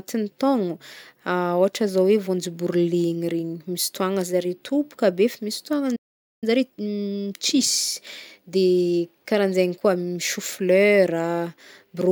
agnatin taogno Ôhatra zao e, voanjobory legna regny. Misy fotoagny zare tobaka be fa misy fotoagna zare, tsisy. Karahanjaigny koa chou flera,